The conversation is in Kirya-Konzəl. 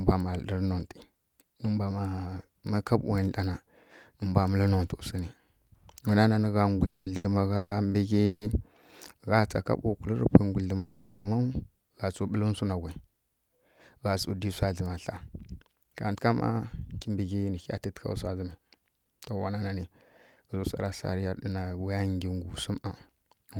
mbwa ma lǝrǝ nontǝ, ma kaɓowai dla na nǝ mbwa mǝlǝ nontǝ swu nǝ. Wana nanǝ nǝ gha nggu dlǝma gha mbǝ ghyi, gha tsa kaɓo kulǝw nǝ gha tsǝw ɓǝlǝ swunaghwi. Gha tsǝw dǝyi swa zǝma thla, kantǝgha mma kimbǝ ghyi nǝ hya tǝtǝha swa zǝmǝ. To wana nanǝ ghǝzǝ swara sa rǝya ɗana, wa ya nggu swu mma